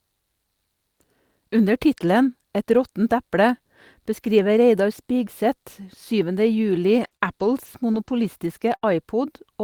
Under tittelen "Et råttent eple" beskriver Reidar Spigseth 7. juli Apples monopolistiske iPod-